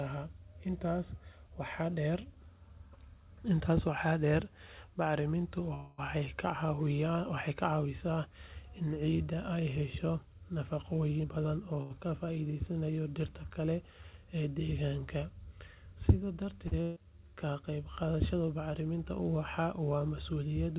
Intaas waxaa dheer, bacriminta waxay ka caawisaa in ciidda ay hesho nafaqooyin badan oo ka faa’iideysta dhirta kale ee deegaanka. Sidaas darteed, ka qaybqaadashada bacriminta ubaxa waa masuuliyad